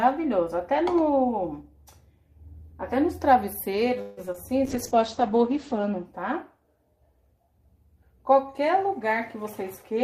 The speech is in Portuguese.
maravilhoso. Até no... Até nos travesseiros, assim, vocês podem estar tá borrifando, tá? Qualquer lugar que vocês